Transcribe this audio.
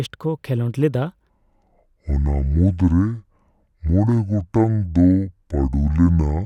test ᱠᱚ ᱠᱮᱞᱳᱰ ᱞᱮᱫᱟ ᱚᱱᱟ ᱢᱩᱫᱨᱮ ᱢᱚᱬᱮ ᱜᱚᱴᱟᱝ ᱫᱚ ᱯᱟᱸᱰᱩ ᱞᱮᱱᱟ